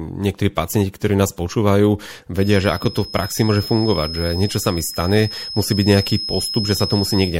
niektorí pacienti, ktorí nás počúvajú, vedia, že ako to v praxi môže fungovať, že niečo sa mi stane, musí byť nejaký postup, že sa to musí niekde